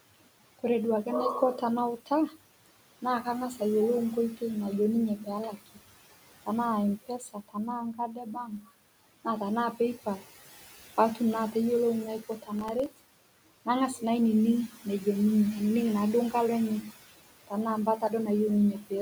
kore duake naiko tanautaa naa kangaz ayelou nkoitei najo ninye pelakii tanaa mpesa tanaa nkadi e bank naa tanaa paypal paatum naa ateyolo naiko tanaret nangaz naa ainining nejo ninye aning naa duo nkalo enye tanaa mbataa duo nayie ninye